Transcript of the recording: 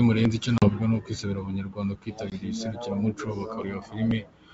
Murenzi: Icyo navuga nakwisabira Abanyarwanda kwitabira iri serukiramuco bakareba amafilimi